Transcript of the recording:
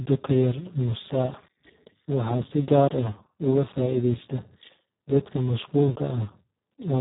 muddo ka yar nus saac. Waxaa si gaar ah uga faa’iidaysta dadka mashquulka ah